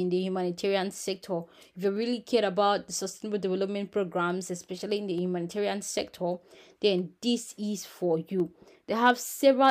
in the humanitarian sector if you really care about the sustainable development programs especially in the humanitarian sector then this is for you they have several